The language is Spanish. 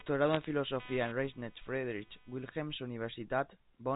Doctorado en Filosofía en Rheinische Friedrich Wilhelms-Universitat, Bonn,